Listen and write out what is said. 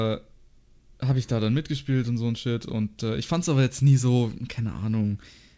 äh, habe ich da dann mitgespielt und so ein Shit. Und äh, ich fand es aber jetzt nie so, keine Ahnung,